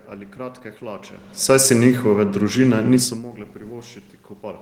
ali kratke hlače, saj si njihove družine niso mogle privoščiti kopalk.